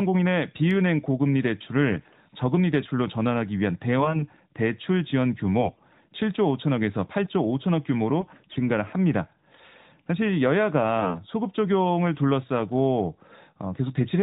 소상공인의 비은행 고금리 대출을 저금리 대출로 전환하기 위한 대환 대출 지원 규모 7조 5천억에서 8조 5천억 규모로 증가를 합니다. 사실 여야가 소급 적용을 둘러싸고 어, 계속 대치를